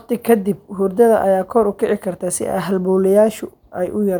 Waqti ka dib, huurada ayaa kor u kici karta si halbowlayaashu ay u